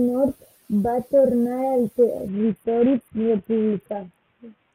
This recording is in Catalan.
Nord va tornar al territori republicà.